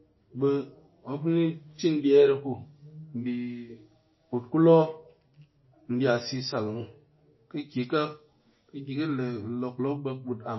bɨ mop ni chin deyer ku bi put ku loo diya sesal muw, kɨ ka ka ki ka louck but am